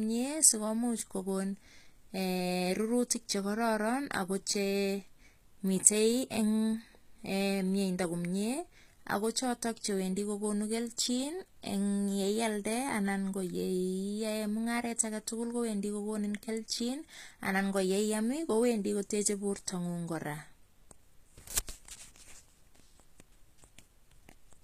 komie sikomuch kokon rurutik chekororon Ako chemitei eng mieindo komie Ako chotok chewendi kokonu keljin eng yeilde anan ko yeiyae mungaret agetugul kowendi kokonin keljin anan ko yeiam kowendi kotechei borton'yung kora